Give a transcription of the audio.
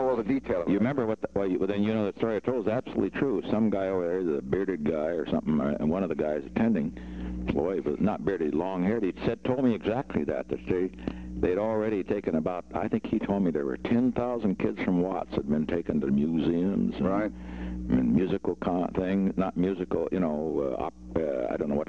all the detail. You remember what? The, well, you, then you know the story I told is absolutely true. Some guy over there, the bearded guy or something, uh, and one of the guys attending, boy, was not bearded, long-haired. He said, told me exactly that. That they they'd already taken about, I think he told me there were 10,000 kids from Watts had been taken to museums. right musical con- thing, not musical, you know, uh, op, uh, I don't know what